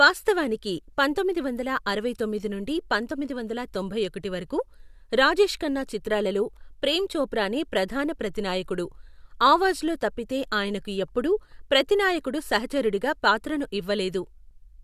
వాస్తవానికి, పంతొమ్మిది వందల అరవై తొమ్మిది నుండి పంతొమ్మిది వందల తొంభై ఒకటి వరకు, రాజేష్ ఖన్నా చిత్రాలలో ప్రేమ్ చోప్రానే ప్రధాన ప్రతినాయకుడు, అవాజ్లో తప్పితే ఆయనకు ఎప్పుడు ప్రతినాయకుడు సహచరుడిగా పాత్రను ఇవ్వలేదు .